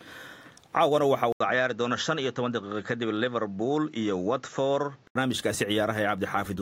caawana waxaa wada cayaari doona shan iyo toban daqiiqo kadib liverpool iyo watford barnaamijkaasi ciyaaraha ee cabdixaafid